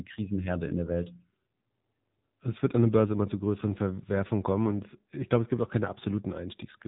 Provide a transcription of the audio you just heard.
Krisenherde in der Welt. Es wird an der Börse immer zu größeren Verwerfungen kommen und ich glaube, es gibt auch keine absoluten Einstiegsgelegenheiten.